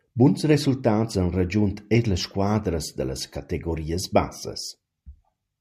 Buns resultats han ragiunt eir las squadras da las categorias bassas.